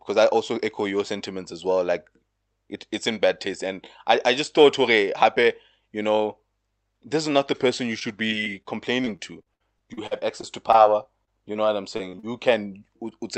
because I also echo your sentiments as well. Like, it, it's in bad taste. And I, I just thought, okay, Hape, you know, this is not the person you should be complaining to. You have access to power. You know what I'm saying? You can, whatever